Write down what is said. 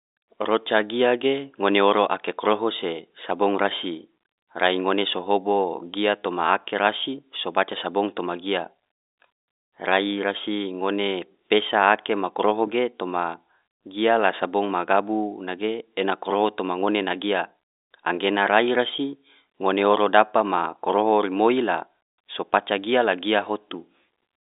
Roca gia ge ngone oro ake koroho se sabong rasi, rai ngone sohobo gia toma ake rasi sobaca sabong toma gia, rai rasi ngone pesa ake ma koroho ge toma gia la sabong ma gabu ena ge ene koroho toma ngone ma gia gena rai rasi ngone oro dapa ma koroho rimoi la paca gia la gia hotu.